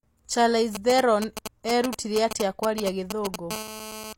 Charlize Theron eerutire atĩa kwaria Gĩthũngũ